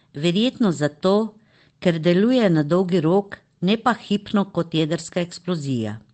Verjetno zato, ker deluje na dolgi rok, ne pa hipno kot jedrska eksplozija.